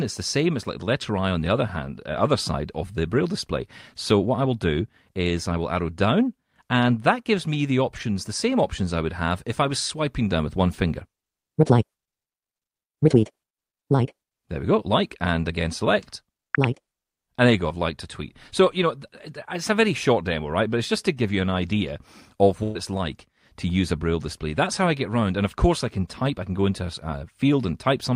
it's the same as like letter I on the other hand, uh, other side of the braille display. So what I will do is I will arrow down, and that gives me the options, the same options I would have if I was swiping down with one finger. Reply. Retweet. Like. There we go. Like and again select. Like. And there you go, I've liked a tweet. So, you know, it's a very short demo, right? But it's just to give you an idea of what it's like to use a braille display. That's how I get round. And of course, I can type, I can go into a field and type